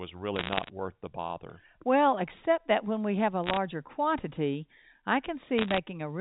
was really not worth the bother. Well, except that when we have a larger quantity, I can see making a